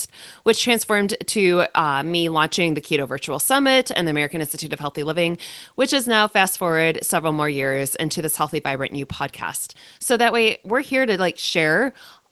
which transformed to uh, me launching the Keto Virtual Summit and the American Institute of Healthy Living, which is now fast forward several more years into this Healthy Vibrant You podcast. So that way, we're here to like share